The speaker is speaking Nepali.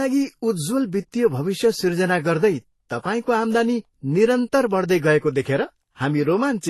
लागि उज्ज्वल वित्तीय भविष्य सिर्जना गर्दै तपाईँको आम्दानी निरन्तर बढ्दै गएको देखेर हामी रोमाञ्चित